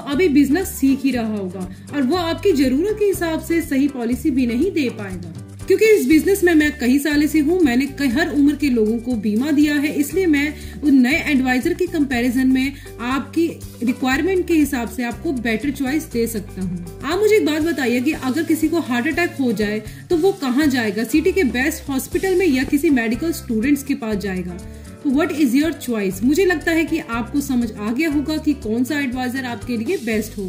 अभी बिजनेस सीख ही रहा होगा और वो आपकी ज़रूरत के हिसाब से सही पॉलिसी भी नहीं दे पाएगा क्योंकि इस बिजनेस में मैं कई साल से हूँ मैंने कई हर उम्र के लोगों को बीमा दिया है इसलिए मैं उन नए एडवाइज़र के कंपैरिजन में आपकी रिक्वायरमेंट के हिसाब से आपको बेटर चॉइस दे सकता हूँ आप मुझे एक बात बताइए कि अगर किसी को हार्ट अटैक हो जाए तो वो कहाँ जाएगा सिटी के बेस्ट हॉस्पिटल में या किसी किसी मेडिकल स्टूडेंट्स के पास जाएगा तो वट इज़ योर चॉइस मुझे लगता है कि आपको समझ आ गया होगा कि कौन सा एडवाइज़र आपके लिए बेस्ट